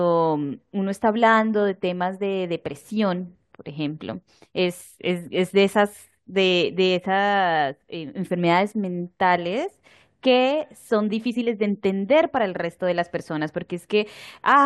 cuando mm, uno está hablando de temas de depresión, por ejemplo, es, es, es de esas, de, de esas eh, enfermedades mentales que son difíciles de entender para el resto de las personas, porque es que, ah,